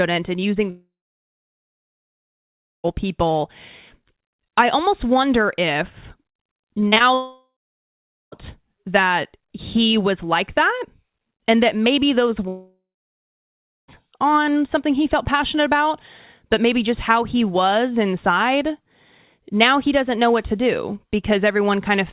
shouldn't and using people. I almost wonder if now out that he was like that and that maybe those on something he felt passionate about, but maybe just how he was inside now he doesn't know what to do because everyone kind of